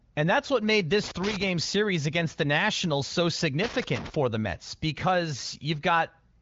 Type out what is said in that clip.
And that's what made this three game series against the Nationals so significant for the Mets because you've got